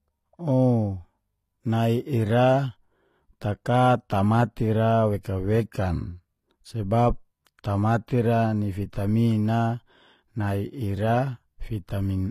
Uu nai ira, taka tamati ra wekan-wekan. Sebab tamati ra ni vitamin na nai ira vitamin